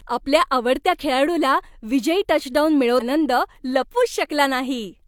आपल्या आवडत्या खेळाडूला विजयी टचडाउन मिळवताना आनंद लपवूच शकला नाही.